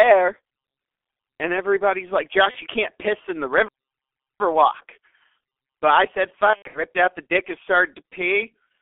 there." And everybody's like, "Josh, you can't piss in the Riverwalk." But I said, "Fuck it," ripped out the dick and started to pee.